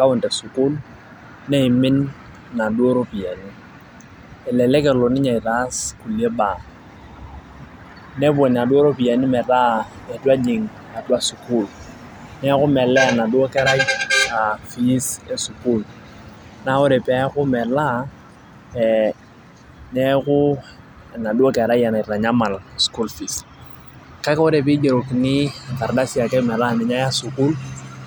account esukuul neimin inaduo ropiyiani , elelek elo ninye aitaas inaduo ropiyiani kulie baa , nepuo inaduo ropiyiani metaa itu ejing enaduo sukuul neeku melaa enaduo kerai aa fees esukuul , naa ore peeku melaa ee neeku enauo kerai enaitanyamal school fees. Kake ore pigerokini enkardasi ake metaa ninye eya sukuul